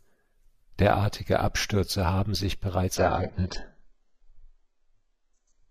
Derartige Abstürze haben sich bereits ereignet.